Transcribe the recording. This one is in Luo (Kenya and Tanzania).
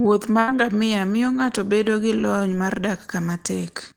wuoth mar ngamia miyo ng'ato bedo gi lony mar dak kama tek.